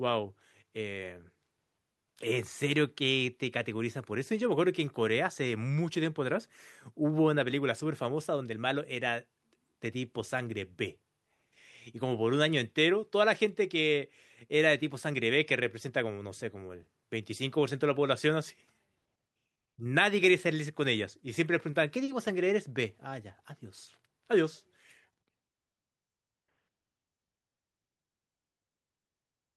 wow, eh, en serio que te categorizan por eso. Y yo me acuerdo que en Corea, hace mucho tiempo atrás, hubo una película súper famosa donde el malo era de tipo sangre B. Y como por un año entero, toda la gente que era de tipo sangre B, que representa como, no sé, como el 25% de la población, así, nadie quería salir con ellas. Y siempre les preguntaban, ¿qué tipo de sangre eres? B. Ah, ya, adiós. Adiós.